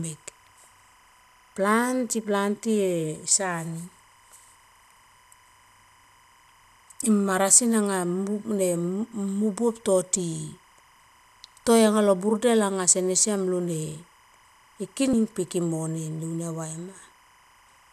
mek. Planty, planty e sani e marasin anga mu buop toti toi anga lo burdel anga sene siam lo ne e kining pe ke mo ne unia vai ma